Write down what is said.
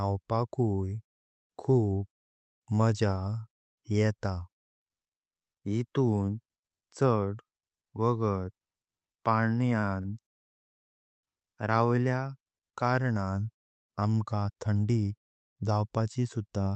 नहवपाकय खूप मज्या येता। येतून चड वोगत पाण्यान रावल्य कारणां आमका थंडी जावपाची सुधा